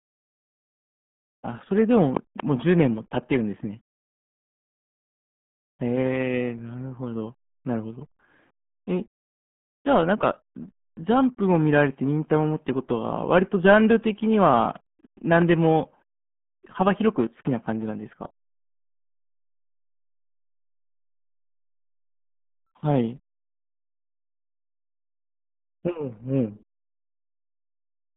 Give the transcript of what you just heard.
あ、それでも、もう10年も経ってるんですね。ええ、なるほど。なるほど。え、じゃあ、なんか、ジャンプも見られて、忍たまもってことは、割とジャンル的には、何でも幅広く好きな感じなんですかはい。うんうん。